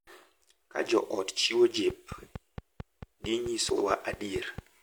Ka jo ot chiwo jip, ginyisowa adier,